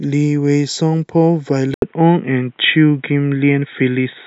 Lee Wei Song Paul Violet Oon and Chew Ghim Lian Phyllis